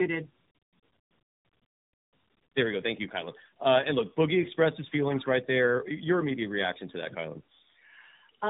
muted. There we go. Thank you, Kylen. Uh, and look, Boogie expressed his feelings right there. Your immediate reaction to that, Kylen.